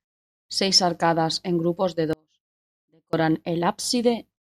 Seis arcadas, en grupos de decoran el ábside